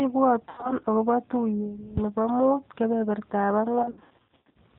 Sibwatwa akobo tuiyenyu nebo mutsi kebebertap angwan.